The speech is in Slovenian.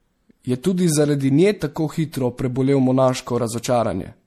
Je tudi zaradi nje tako hitro prebolel monaško razočaranje?